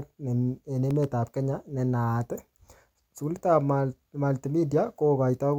en emet ap Kenya ne naat. Sukulit ap Multimedia, kokoitoi